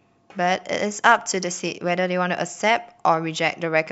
but it is up to the state whether they want to accept or reject the